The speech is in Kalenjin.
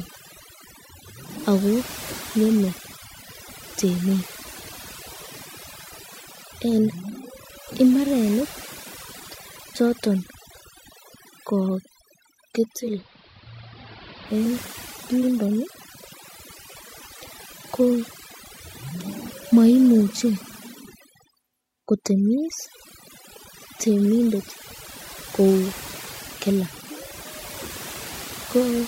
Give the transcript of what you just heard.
ako ngeme temik, eng imbarenik choton kokitil eng yundon, ko maimuche kotemis temindet kou Kila, ko